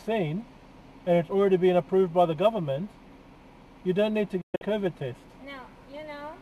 vaccine and it's already been approved by the government, you don't need to get a COVID test. No, you know,